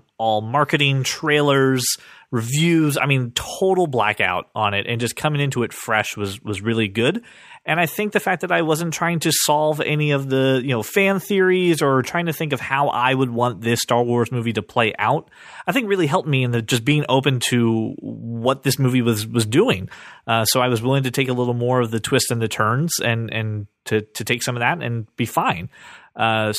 all marketing trailers, reviews. I mean, total blackout on it, and just coming into it fresh was was really good. And I think the fact that I wasn't trying to solve any of the, you know, fan theories or trying to think of how I would want this Star Wars movie to play out, I think really helped me in the just being open to what this movie was was doing. Uh, so I was willing to take a little more of the twists and the turns and and to to take some of that and be fine. Uh,